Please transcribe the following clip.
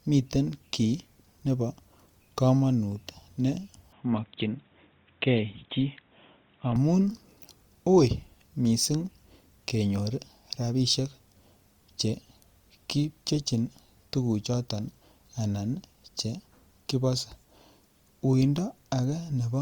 miten kit nebo komonut ne. mokyingei chi amun uui mising kenyor rabisiek Che kipchechin tuguchoto anan Che kibose uuindo age nebo